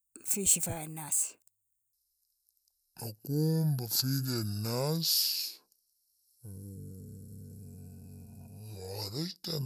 في شفاء الناس، اكون بفيد الناس و و عالجت